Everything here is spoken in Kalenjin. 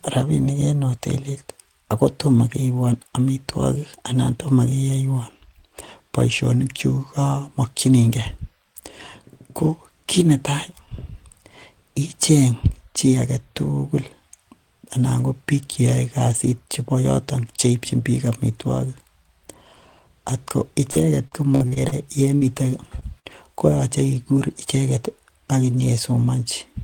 rabinik en hotelit ako tomakeibuan amituakik ih anan tomakeyaiwan boisionik chekemokinige ih. Ko kit netai icheng chi agetugul anan ko bik cheyai kasit chebo yoton cheichin bik amituakik. Atko icheket ko magere yemiten koyache ikur icheket ih akinyesomanchi